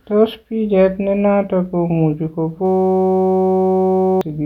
Tos picheet nenoton komuuchi kopoos